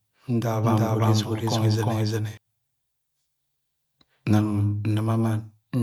niak bam gwud nsinge ukongo izine, nnima mann